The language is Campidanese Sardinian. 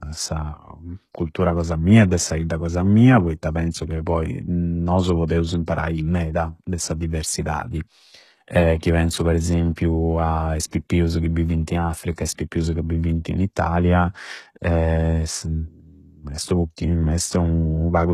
de sa cultura cosa mia, de sa bidda cosa mia poitta penzu che poi nosu podeusu imparai meda de sa diversidadi. Chi penzu per esempiu a is pippiusu chi bivinti in Africa e is pippiusu chi bivinti in Italia su chi m'esti u pagu